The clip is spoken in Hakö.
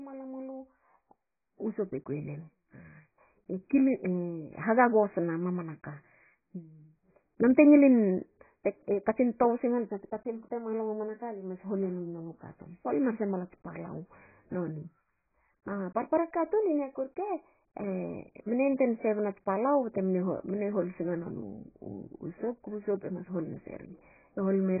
pumalamulu, u sop e kuiena. e kiling e hagoagosena mamanaka. Non te ngilin. te katsin ttobu simalu. te katsin kto malu a mamanaka. ale mas holenum a nona ka tum. hol nase malu ats palou. noni. A parpara katun i niaku rke mne yantuein sbe snats palau bte mne hol sne u sop kba sop e mas hol has eri. Hol meri